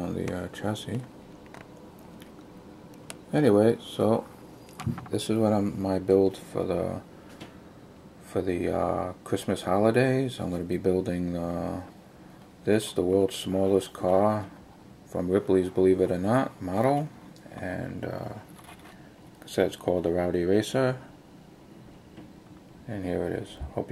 on the uh, chassis anyway so this is what I'm my build for the for the uh, Christmas holidays I'm going to be building uh, this the world's smallest car from Ripley's Believe It or Not model and uh, so it's called the Rowdy Racer and here it is hope